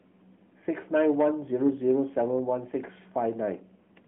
six nine one zero zero seven one six five nine